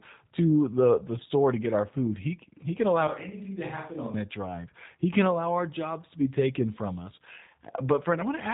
to the, the store to get our food, he, he can allow anything to happen on that drive. He can allow our jobs to be taken from us. But, friend, I want to